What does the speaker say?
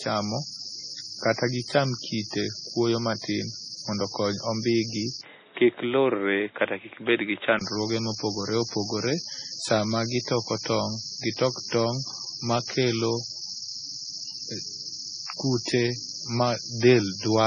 magichamo kata gicham kite kwoyo matin mondo okony ombiyegi kik lorre kata kik bed gi chandruoge mopogore opogore sama gitoko tong' gitok tong' makelo kute madel